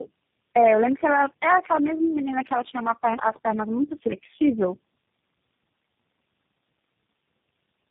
É, eu lembro que ela era aquela mesma menina que ela tinha uma perna- as pernas muito flexível.